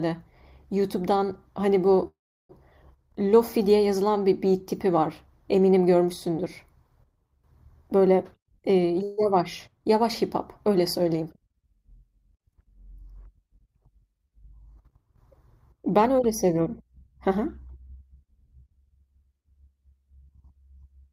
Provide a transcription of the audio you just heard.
YouTube'dan hani bu Lofi diye yazılan bir beat tipi var. Eminim görmüşsündür. Böyle eee, yavaş, yavaş hip hop öyle söyleyeyim. Ben öyle seviyorum. Hı hı,